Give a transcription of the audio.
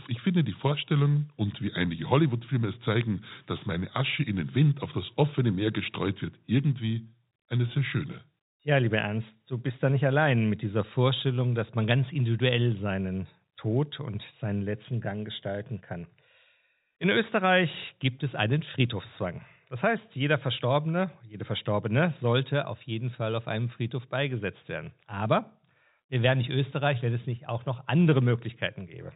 Ich finde die Vorstellung und wie einige Hollywood-Filme es zeigen, dass meine Asche in den Wind auf das offene Meer gestreut wird, irgendwie eine sehr schöne. Ja, lieber Ernst, du bist da nicht allein mit dieser Vorstellung, dass man ganz individuell seinen Tod und seinen letzten Gang gestalten kann. In Österreich gibt es einen Friedhofszwang. Das heißt, jeder Verstorbene, jede Verstorbene sollte auf jeden Fall auf einem Friedhof beigesetzt werden. Aber wir wären nicht Österreich, wenn es nicht auch noch andere Möglichkeiten gäbe.